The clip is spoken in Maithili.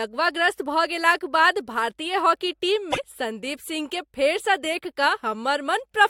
लकवाग्रस्त भऽ गेलाक बाद भारतीय हॉकी टीममे सन्दीप सिंहकेँ फेरसँ देखि कऽ हमर मन